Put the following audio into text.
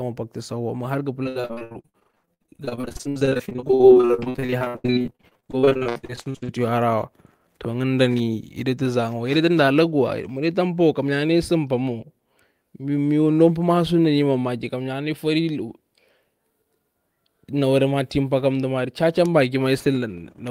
paktuwa ma har ga bara sim zaratina ko kara rutali hankali ga kwa bara chantali ɗi sutu ya kwa hara wa, to ngaɗini ya ndikwa, yaɗikwa ndala ga wa ma nɗikwa pa wa ma ku wuta nda takwa pa sun ana nali mamaki, ana iƙa furi nawari ma ti pa, ka nda. A chachan baki iƙa sida